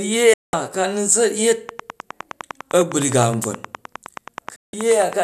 ka̱uyyi ka ne yet a̱burga nbvon, ka̱ryyi a̱ya ka